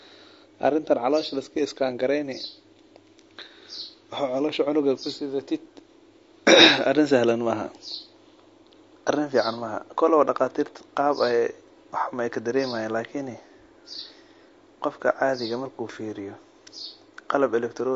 Arintan calosha liska iskan gareyni waxaa calosha cunuga kusidatid arin sahlan maaha arin fican maaha kolowa daqatirta qab ayey wax ube kadaremayan qofka cadhiga marku firiyo qalab electronic